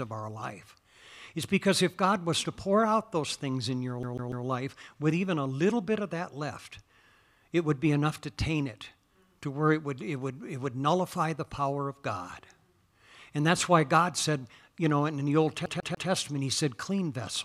of our life. It's because if God was to pour out those things in your life with even a little bit of that left, it would be enough to taint it, to where it would, it would, it would nullify the power of God. And that's why God said, you know, in the Old Testament, He said, clean vessels.